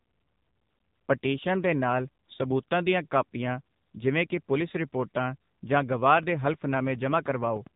Petition ਦੇ ਨਾਲ ਸਬੂਤਾਂ ਦੀਆਂ ਕਾਪੀਆਂ ਜਿਵੇਂ ਕਿ ਪੁਲਿਸ ਰਿਪੋਰਟਾਂ ਜਾਂ ਗਵਾਹ ਦੇ ਹਲਫ਼ਨਾਮੇ ਜਮ੍ਹਾਂ ਕਰਵਾਓ।